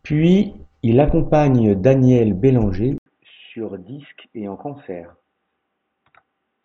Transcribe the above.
Puis il accompagne Daniel Bélanger sur disques et en concerts.